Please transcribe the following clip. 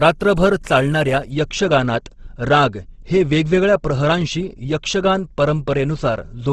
रात्रभर चालणाऱ्या यक्षगानात, राग हे वेगवेगळ्या प्रहरांशी यक्षगान परंपरेनुसार